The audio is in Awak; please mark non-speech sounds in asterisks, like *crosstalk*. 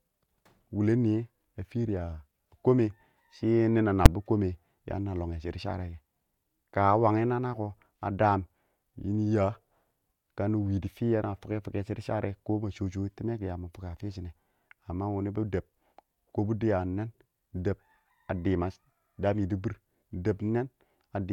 wulɛn niyɛ a fɪrɪ a komɛ, shɪ mina nabbɔ komɛ ya mi lpɔngɛ shidi shara rɛ kɛ, a wangɪn nana kɔ a daam nin yɛɛ ka ni wi di fi yana fʊkɛ shidi sharɛ kɔ *unintelligible* na shoo shoo a wɪ timɛ kɔ, yanɪ fʊkɛ, a fishʊ nɛ *unintelligible* wini bi dɛb kobu dɪya ɪng nɛɛn, ɪng dɛb daam yidi bɪr ɪng dɛb nɛɛn, a